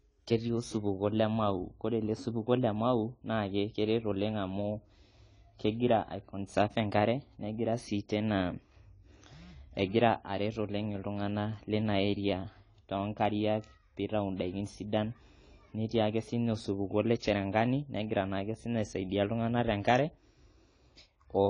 ketii osupuko le mau wore ele supuko le mau na keret oleng amu kegira aipreserve enkare egira sii areet oleng iltuganak lina area tonkariak nitayu ndaikin netii sii ake sininye osupuko le cherangany negira sinye aisaidia iltung'anak